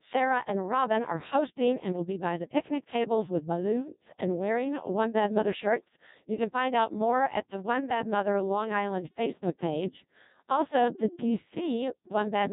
Sarah and Robin are hosting and will be by the picnic tables with balloons and wearing One Bad Mother shirts. You can find out more at the One Bad Mother Long Island Facebook page. Also, the DC One Bad